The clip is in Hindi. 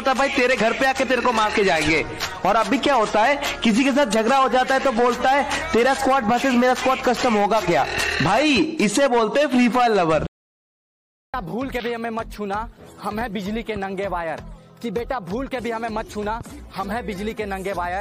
था भाई तेरे घर पे आके तेरे को मार के जाएंगे और अभी क्या होता है किसी के साथ झगड़ा हो जाता है तो बोलता है तेरा स्क्वाड वर्सेस मेरा स्क्वाड कस्टम होगा क्या भाई इसे बोलते हैं फ्री फायर लवर बेटा भूल के भी हमें मत छूना हम है बिजली के नंगे वायर कि बेटा भूल के भी हमें मत छूना हम है बिजली के नंगे वायर